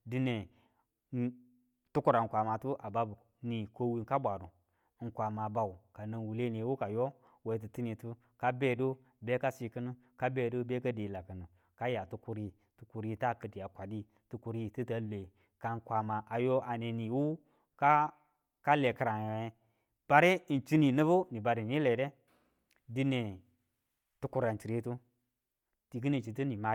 dine tikuran kwamatu a babu nika bwadu kwama bau ka nan wuwuwle niye wu kayo we titinitu ka edu beka sikini, ka bedu beka delakinu, kaya tukurita kidiya kwadi, tukuri tita lei ka kwama ayo a neni wu ka- kale kiranwenge, bare ng chini nibu ji badu ni lede? dinetikuran chiretu tikini chitu